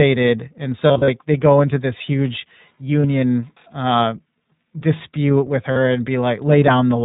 and so they they go into this huge union uh, dispute with her and be like lay down the